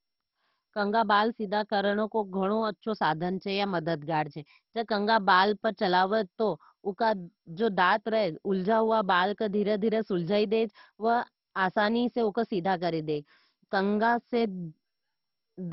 कंगा बाल सीधा करनो को गणो अच्छो साधन छे ये मददगार छे। जब कंगा बाल पर चलावए तो उका जो दात रहे उलज़ावा बाल का धीरह धीरह सुलजाए देज वा आसानी से उका सीधा करे देज